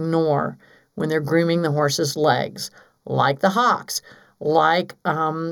ignore when they're grooming the horse's legs, like the hocks, like um,